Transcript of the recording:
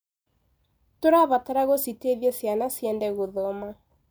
Tũrabatara gũciteithia ciana ciende gũthoma.